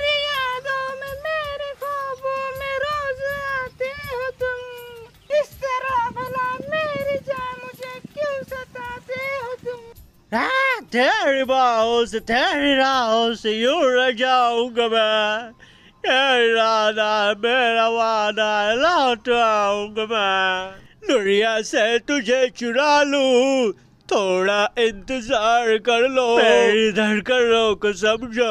तेरी बाहों से तेरी राहों से यूं रह जाऊंगा मैं इरादा मेरा वादा लौट आऊंगा मैं दुनिया से तुझे चुरा लू थोड़ा इंतजार कर लो मेरी धड़कनों को समझो